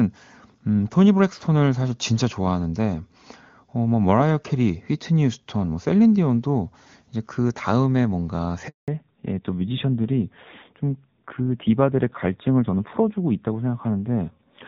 음, 토니 브렉스톤을 사실 진짜 좋아하는데 어, 뭐 머라이어 캐리, 휘트니 유스턴, 뭐 셀린 디온도 이제 그 다음에 뭔가 세대의 또 뮤지션들이 좀 그 디바들의 갈증을 저는 풀어주고 있다고 생각하는데